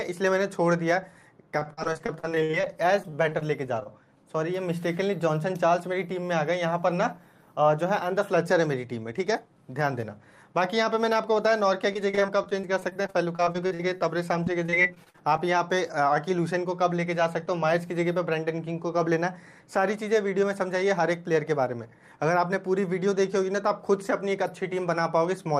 इसलिए मैंने छोड़ दिया कप्तान वाइस कप्तान नहीं लिया एज बैटर लेके जा रहा हूँ सॉरी ये मिस्टेकली जॉनसन चार्ल्स मेरी टीम में आ गए यहाँ पर ना जो है अंदर फ्लचर है मेरी टीम में ठीक है ध्यान देना बाकी यहाँ पे मैंने आपको बताया नॉर्किया की जगह हम कब चेंज कर सकते हैं फेलुकाव्य की जगह तबरे शामसी की जगह आप यहाँ पे अकील हुसैन को कब लेके जा सकते हो मायर्स की जगह पे ब्रेंडन किंग को कब लेना है सारी चीज़ें वीडियो में समझाइए हर एक प्लेयर के बारे में अगर आपने पूरी वीडियो देखी होगी ना तो आप खुद से अपनी एक अच्छी टीम बना पाओगे स्मॉल